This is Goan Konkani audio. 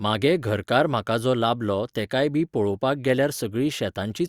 म्हागे घरकार म्हाका जो लाबलो तेकाय बी पळोवपाक गेल्यार सगळी शेतांचीच